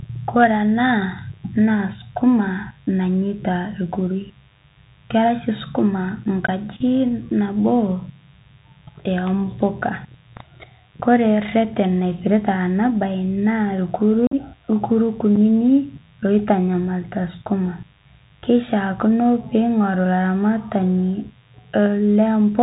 Kore ena naa skumaa nanyeita ilkuruk, kera oshi skumaa nkaji naboo o mboga. Kore reten naipirta ena baye naa irkuruk kunini loitanyamalita skumaa. Keishaakino pee eing'oru olaramatani loo